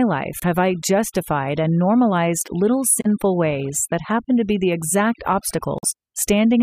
life have I justified and normalized little sinful ways that happen to be the exact obstacles standing